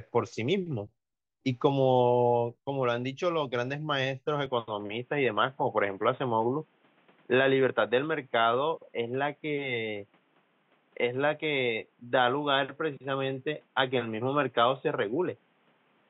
por sí mismos. Y como, como lo han dicho los grandes maestros, economistas y demás, como por ejemplo Acemoglu, la libertad del mercado es la que, es la que da lugar precisamente a que el mismo mercado se regule.